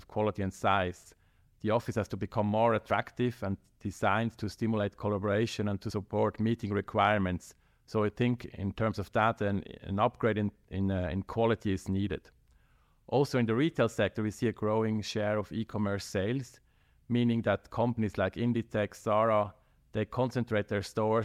of quality and size the office has to become more attractive and designed to stimulate collaboration and to support meeting requirements. So I think in terms of that, an, an upgrade in, in, uh, in quality is needed. Also in the retail sector, we see a growing share of e-commerce sales, meaning that companies like Inditex, Zara, they concentrate their stores